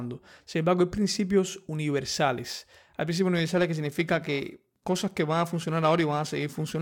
Sin embargo, hay principios universales. Hay principios universales que significa que cosas que van a funcionar ahora y van a seguir funcionando.